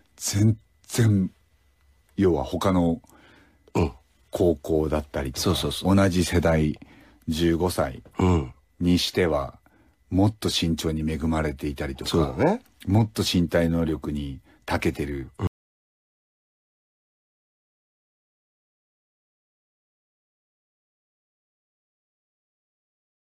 全然、要は他の高校だったりとか、同じ世代15歳にしては、もっと身長に恵まれていたりとか、ね、もっと身体能力に長けてる